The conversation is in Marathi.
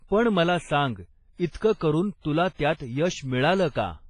पण मला सांग, इतकं करून तुला त्यात यश मिळालं का